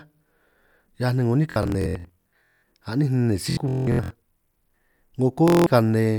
'hiaj nej 'ngo 'nín kane a'nín nnee sikúj riñanj 'ngo koo kane